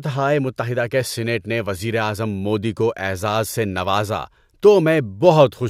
متحدہ کے سینیٹ نے وزیر اعظم مودی کو اعزاز سے نوازا تو میں بہت خوش